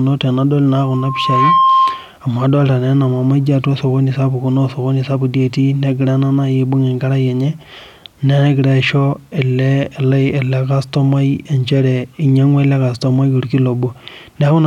tenadol naa kuna pishai amu kadolitaa naa enamama ijo osokoni sapuk etii negira aibung' enkerai enye negira aisho ele kastomai njere inyangua ele kastomai olkilo obo Niaku ina